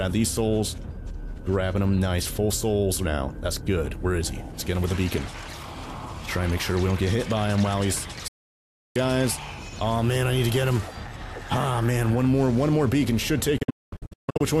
these souls. Grabbing them, nice, full souls now. That's good. Where is he? Let's get him with a beacon. Try and make sure we don't get hit by him while he's guys. oh, man, I need to get him. Ah, man, one more, one more beacon should take him out. I don't know which